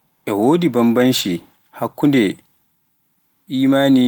E wodi banbanci hakkunde imani